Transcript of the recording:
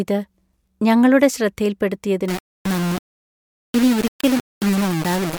ഇത് ഞങ്ങളുടെ ശ്രദ്ധയിൽപ്പെടുത്തിയതിന് നന്ദി. ഇനി ഒരിക്കലും ഇങ്ങനെ ഉണ്ടാവില്ല.